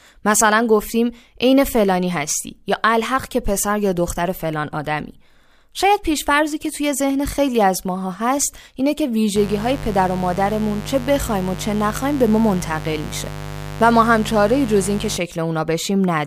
مثلا گفتیم عین فلانی هستی یا الحق که پسر یا دختر فلان آدمی شاید پیشفرزی که توی ذهن خیلی از ماها هست اینه که ویژگی های پدر و مادرمون چه بخوایم و چه نخوایم به ما منتقل میشه و ما هم چاره جز این که شکل اونا بشیم